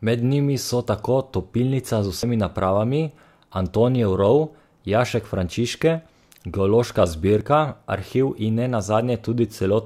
Med njimi so tako topilnica z vsemi napravami, Antonijev rov, jašek Frančiške, geološka zbirka, arhiv in ne nazadnje tudi celotno